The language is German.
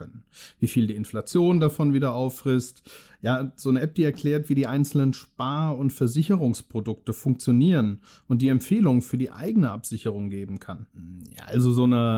können, wie viel die Inflation davon wieder auffrisst. Ja, so eine App, die erklärt, wie die einzelnen Spar- und Versicherungsprodukte funktionieren und die Empfehlungen für die eigene Absicherung geben kann. Ja, also so eine